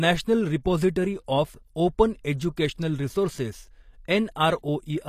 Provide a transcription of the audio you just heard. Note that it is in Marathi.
national repository of open educational resources NROER